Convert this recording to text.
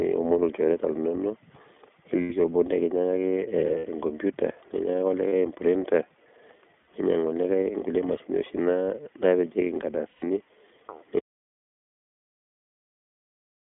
teniomon ilchoreta linonok. niliki obo pee kinyiangaki e computer nikinyiangaki olikae e printer ninyiangu olikae inkulie mashinini oshi naa pejieki nkardasini, cyber ino.